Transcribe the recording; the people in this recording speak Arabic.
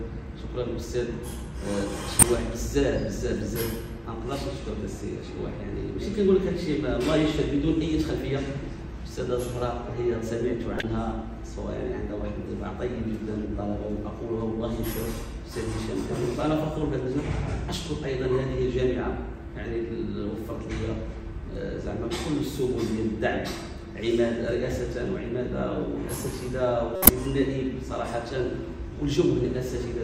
شكرا استاذ آه، شواح بزاف بزاف بزاف ما نقدرش نشكر السي شواح يعني ماشي كنقول لك هذا الشيء الله يشهد بدون اي خلفيه استاذه زهراء هي سمعت عنها سواء عند واحد الطلبه طيب جدا طلبه اقولها والله شوف استاذ هشام فانا فخور بهذا اشكر ايضا هذه الجامعه يعني وفرت لي آه، زعما كل السبل ديال الدعم عماد رئاسه وعماده والاساتذه والسيد النائب صراحه والجو من الاساتذه